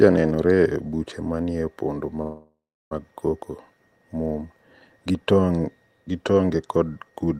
janenore e buche manie opodo mag cocoa moom gi tonge kudni